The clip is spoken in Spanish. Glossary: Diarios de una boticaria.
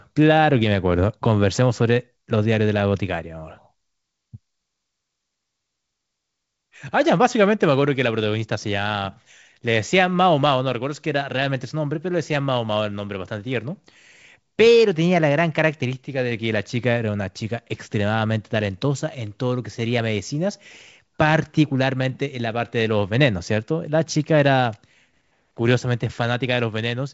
claro que me acuerdo. Conversemos sobre los diarios de la boticaria, amor. Ah, ya, básicamente me acuerdo que la protagonista se llama... Le decían Mao Mao, no recuerdo si era realmente su nombre, pero le decían Mao Mao, era un nombre bastante tierno. Pero tenía la gran característica de que la chica era una chica extremadamente talentosa en todo lo que sería medicinas, particularmente en la parte de los venenos, ¿cierto? La chica era... curiosamente es fanática de los venenos